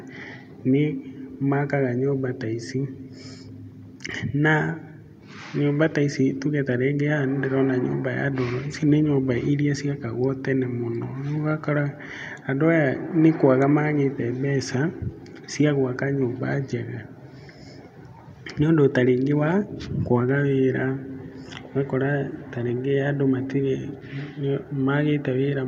nĩ makaga nyũmba ta ici. Na nyũmba ta ici tuge ta rĩngĩ haha nĩndĩrona nyũmba ya ndoro, ici nĩ nyũmba iria ciakagwo tene mũno. Rĩu ũgakora andũ aya nĩ kwaga magĩte mbeca cia gwaka nyũmba njega, nĩ ũndũ ta rĩngĩ wa kwaga wĩra, ũgakora ta rĩngĩ andũ matirĩ, nĩ maagite wĩra